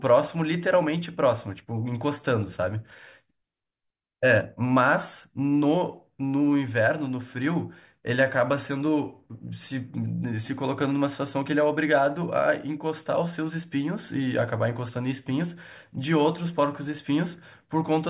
próximo, literalmente próximo, tipo, encostando, sabe? É, mas no, no inverno, no frio, ele acaba sendo se, se colocando numa situação que ele é obrigado a encostar os seus espinhos e acabar encostando em espinhos de outros porcos-espinhos por conta